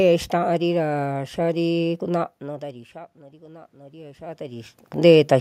te'e xitaari ra xiari kunanu tari, yanuri kunanuria xitari ntee ta